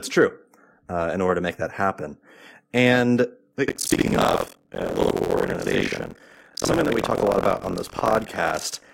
it's true, uh, in order to make that happen. And speaking of uh, local organization, something that we talk a lot about on this podcast